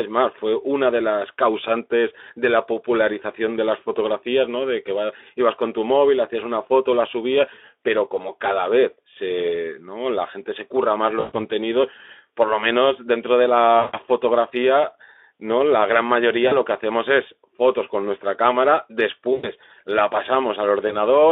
es más, fue una de las causantes de la popularización de las fotografías, ¿no? De que ibas con tu móvil, hacías una foto, la subías, pero como cada vez se, ¿no? La gente se curra más los contenidos, por lo menos dentro de la fotografía, ¿no? La gran mayoría lo que hacemos es fotos con nuestra cámara, después la pasamos al ordenador,